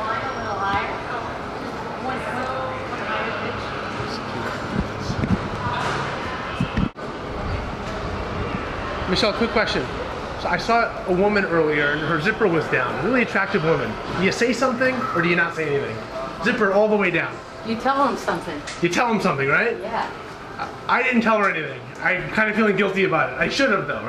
Michelle, quick question. So I saw a woman earlier and her zipper was down. Really attractive woman. Do you say something or do you not say anything? Zipper all the way down. You tell them something. You tell them something, right? Yeah. I didn't tell her anything. I'm kind of feeling guilty about it. I should have though,